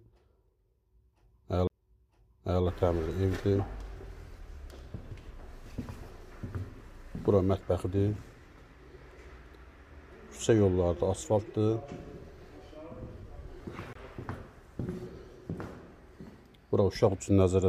Əla təmirli evdir. Bura mətbəxidir. Küçə yollarda asfaltdır. Bura uşaq üçün nəzərdə